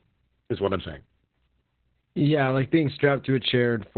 Is what I'm saying. Yeah, like being strapped to a chair and